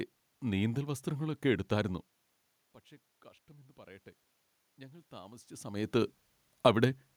നീന്തൽ വസ്ത്രങ്ങളൊക്കെ എടുത്താരുന്നു, പക്ഷേ കഷ്ടം എന്നു പറയട്ടെ ഞങ്ങൾ താമസിച്ച സമയത്ത് അവിടെ